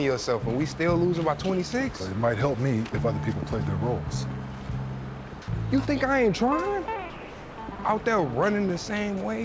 yourself and we still losing by 26? it might help me if other people played their roles. You think I ain't trying? Out there running the same way,